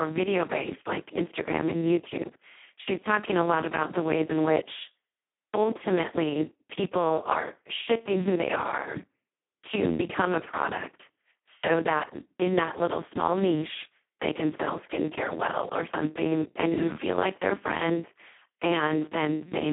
video based, like Instagram and YouTube, she's talking a lot about the ways in which ultimately people are shifting who they are to become a product, so that in that little small niche they can sell skincare well or something, and yeah. you feel like their friend and then they